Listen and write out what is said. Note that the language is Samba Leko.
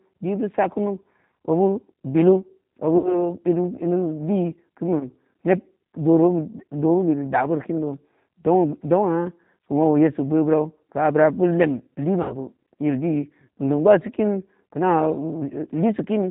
li beu sakunu obeu bilu obeu di kin beu neb dori beud dohbeu beuri ida beuri indo dong dong’a keu woogeu yesi boo beurau keu abura beu lem lima be yil di keu leng’ gbasikin ikeu na lisikin